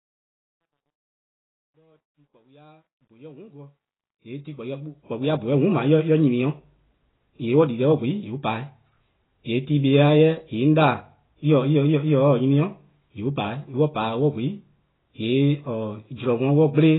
'dhu, on 'ye deh di, 'do ti :kpor-bei-a :bhue' 'yor :mm' bo, :yee' ti-kpor-bei-a :bhue' 'yor :mm' :dao' :mor en nyni 'o, :yee' :mor on di deh on :gweh 'i :yee' on pa, :yee' ti-a buh+-a 'jeh 'an daa :mor en :ta 'o 'nyni, :yee' on pa, :mor on pa on :gweh 'i, :yee' :mor zorn we :gble-eh,